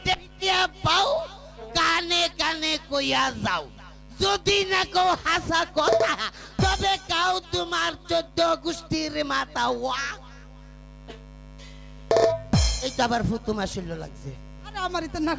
পাও কানে কানে কইয়া যাও যদি না কো হাসা কথা তবে কাউ তোমার চোদ্দ গোষ্ঠীর মাতা ওয়া এই আবার ফুতুম আসল লাগছে আরে আমারই তো